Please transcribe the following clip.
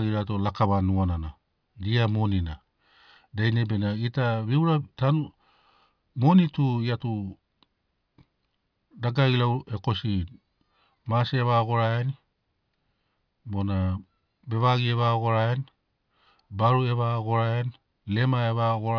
vagirato lakava nuganana dia moni na dainai benamo gita veira tanu moni tu gia tu dagara ilauri e kosirini mase e vaga goraiani bona vevagi evaga goraiani baru e vaga goraiani lema e vaga